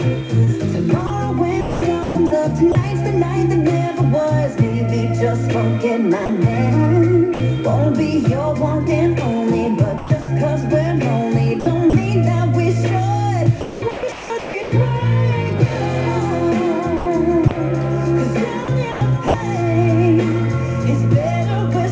Tomorrow when the sun comes up, tonight's the night that never was. Maybe just forget my name. Won't be your one and only, but just cause we're